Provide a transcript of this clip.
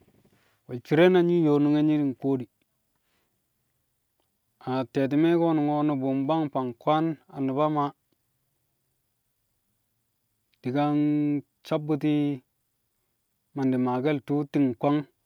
Wo̱l cire na nyi̱ nyo̱o̱ nunge nyi̱ nkuwo di̱, a te̱ti̱me̱ ko̱nu̱ngo̱ nu̱bu̱ mbwang fang kwaan a Nu̱ba Maa, di̱ ka nsabbu̱ti̱ mandi̱ maake̱l tṵṵ ti̱ng nkwang